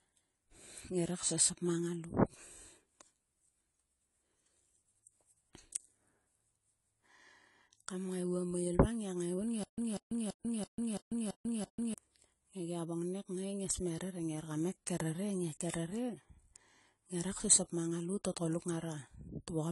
Ngire ksosop ma ngalout. Kam ngei guo meil va ngaik ngaiguon. Ngiak Ngia gia vongnek kngai. Ngis mia rere. Ngiak ker rere. Ngire ksosop ma ngalout. O tgoluk ngara trugom